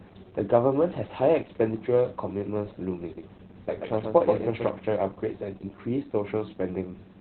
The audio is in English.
the government has higher expenditure commitments looming like transport infrastructure upgrades and increased social spending